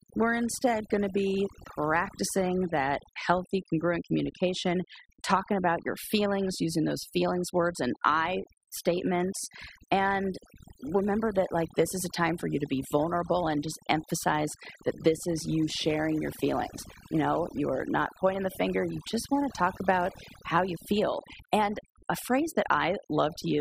we're instead going to be practicing that healthy, congruent communication, talking about your feelings, using those feelings words and I statements. And remember that, like, this is a time for you to be vulnerable and just emphasize that this is you sharing your feelings. You know, you're not pointing the finger, you just want to talk about how you feel. And a phrase that I love to